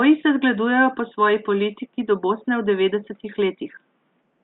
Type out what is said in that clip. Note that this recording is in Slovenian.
se zgledujejo po svoji politiki do Bosne v devetdesetih letih.